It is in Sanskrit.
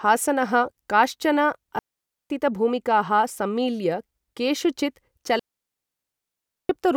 हासनः काश्चन असङ्केतितभूमिकाः सम्मील्य, केषुचित् संक्षिप्तरूपेण